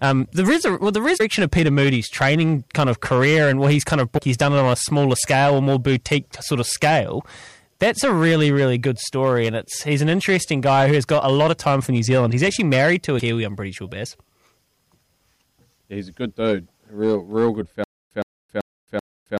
um, the resur- well, the resurrection of Peter Moody's training kind of career and well, he's kind of He's done it on a smaller scale, a more boutique sort of scale. That's a really, really good story, and it's he's an interesting guy who has got a lot of time for New Zealand. He's actually married to Kiwi, I'm pretty sure, Bess. He's a good dude, a real, real good fella.